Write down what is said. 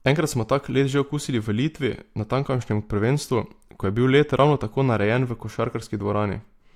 Enkrat smo tak led že okusili v Litvi, na tamkajšnjem prvenstvu, ko je bil led ravno tako narejen v košarkarski dvorani.